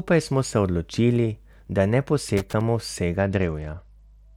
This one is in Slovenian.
smo se odločili, da ne posekamo vsega drevja.